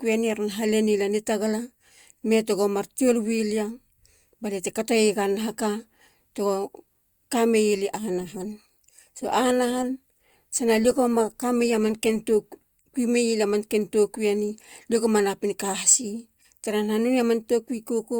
eni ron halenelia nitagala. ime tego mar tiol wilia. baliate kate yega manka tego kamelia i ahana han. so i ahana han sana lie go ma kameyia. kuimeya lia manken tokui eni lie go manapin kahasyi tara naha nonei a man tokuin koko